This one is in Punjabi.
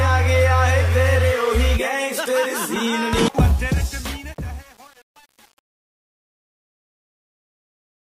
ਆ ਗਿਆ ਏ ਤੇਰੇ ਉਹੀ ਗੈਂਗਸਟਰ ਸੀਨਣੀ ਪੰਜਰ ਜ਼ਮੀਨ ਜਹੇ ਹੋਏ ਪਿਆ ਪਹਿਲਾ ਵਾਲੇ ਕੁੱਲੀ ਫਿਰਦੇ ਸਿਟਾਉਣ